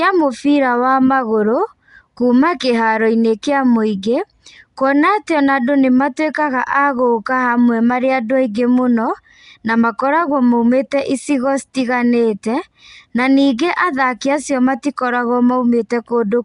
mũbira wa magũrũ, kuma kĩharoinĩ kĩa mũingĩ, kuona atĩ ona andũ nĩmatuĩkaga agũka hamwe marĩ andũ aingĩ mũno, na makoragwo maumĩte icigo citiganĩte, na ningĩ athaki acio matikoragwo maumĩte kũndũ